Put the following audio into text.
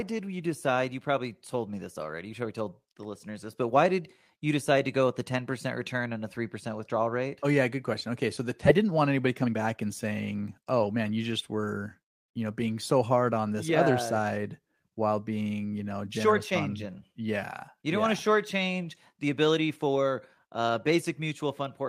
did you decide you probably told me this already. You probably told the listeners this, but why did you decide to go with the 10% return and a 3% withdrawal rate? Oh yeah, good question. Okay, so the didn't want anybody coming back and saying, "Oh man, you just were, you know, being so hard on this yeah. other side." While being, you know, shortchanging, on, yeah, you don't yeah. want to shortchange the ability for a uh, basic mutual fund